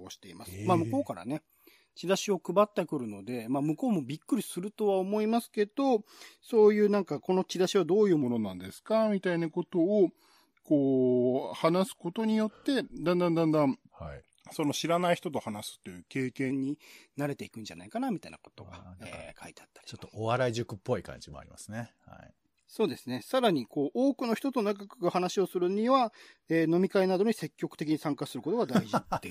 をしています。まあ、向こうからね、チラシを配ってくるので、まあ向こうもびっくりするとは思いますけど、そういうなんかこのチラシはどういうものなんですかみたいなことを、こう、話すことによって、だんだんだんだん、はい、その知らない人と話すという経験に慣れていくんじゃないかな、みたいなことが、えー、書いてあったり。ちょっとお笑い塾っぽい感じもありますね。はい。そうですね。さらに、こう、多くの人と長く話をするには、えー、飲み会などに積極的に参加することが大事って